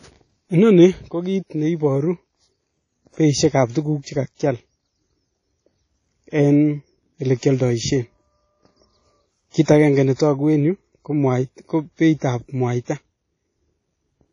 Inoni ko kit neiboruu beishiekab tuguuk che kakial en elekioldoishien. Kit agenge netokuu en yu ko beitab mwaita